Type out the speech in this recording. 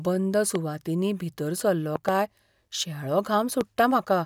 बंद सुवातांनी भीतर सल्लों काय शेळो घाम सुट्टा म्हाका.